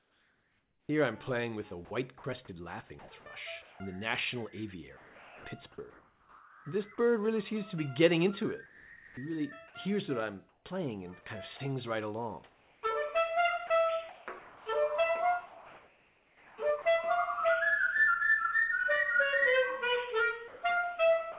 Here I'm playing with a white crested laughing thrush in the National Aviary in Pittsburgh. This bird really seems to be getting into it. he really hears what I'm playing and kind of sings right along.